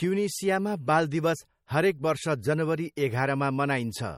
ट्युनिसियामा बाल दिवस हरेक वर्ष जनवरी एघारमा मनाइन्छ।